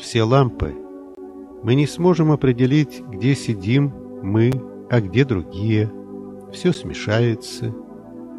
все лампы, мы не сможем определить, где сидим мы, а где другие. Все смешается.